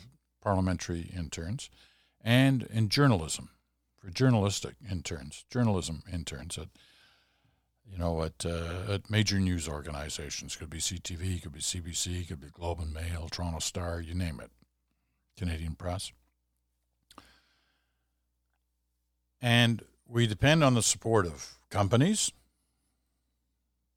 parliamentary interns and in journalism for journalistic interns, journalism interns at you know at uh, at major news organizations could be CTV, could be CBC, could be Globe and Mail, Toronto Star, you name it, Canadian Press, and we depend on the support of companies